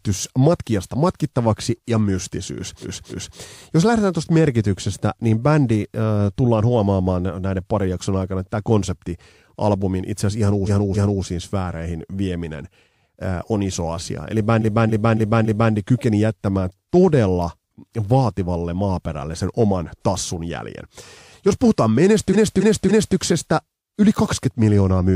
matkijasta matkittavaksi ja mystisyys. Jos lähdetään tuosta merkityksestä, niin bändi äh, tullaan huomaamaan näiden parin jakson aikana, että tämä konsepti albumin itse asiassa ihan uusiin sfääreihin vieminen äh, on iso asia. Eli bändi kykeni jättämään todella vaativalle maaperälle sen oman tassun jäljen. Jos puhutaan menestyksestä, yli 20 miljoonaa